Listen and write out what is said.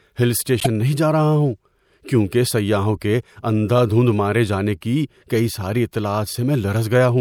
ہل اسٹیشن نہیں جا رہا ہوں کیونکہ سیاحوں کے اندھا دھند مارے جانے کی کئی ساری اطلاعات سے میں لرز گیا ہوں۔